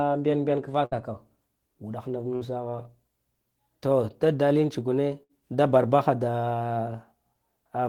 da mbiyanf vakaka uɗah niv nu saho to da daline tsigune da bara bahha da